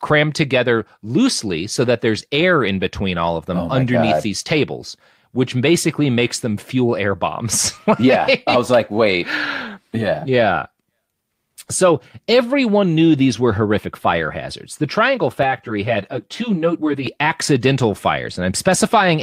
crammed together loosely so that there's air in between all of them oh underneath God. these tables, which basically makes them fuel air bombs. yeah. I was like, wait. Yeah. Yeah. So everyone knew these were horrific fire hazards. The Triangle Factory had uh, two noteworthy accidental fires, and I'm specifying